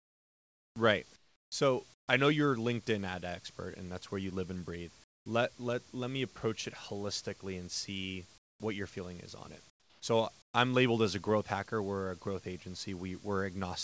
Right. So I know you're a LinkedIn ad expert and that's where you live and breathe. Let let let me approach it holistically and see what your feeling is on it. So I'm labeled as a growth hacker. We're a growth agency. We we're agnostic.